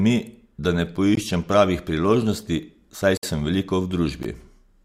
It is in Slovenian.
mi, da ne poiščem pravih priložnosti, saj sem veliko v družbi.